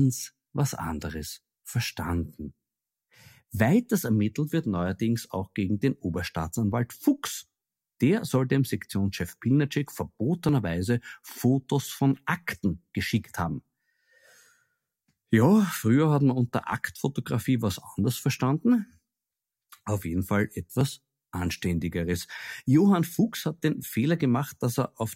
ganz was anderes verstanden. Weiters ermittelt wird neuerdings auch gegen den Oberstaatsanwalt Fuchs der soll dem Sektionschef Pilnacek verbotenerweise Fotos von Akten geschickt haben. Ja, früher hat man unter Aktfotografie was anders verstanden. Auf jeden Fall etwas Anständigeres. Johann Fuchs hat den Fehler gemacht, dass er auf